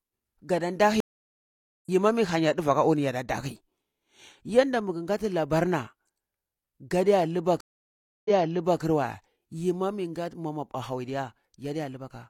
gada ndahi yi ma mai hanya duveh aka uh ni ya ndahi yanda maga ganti labarna gadiya lubwa kar weh yi mah me gati ma mwa bwa hawi diya yadiya lubar akar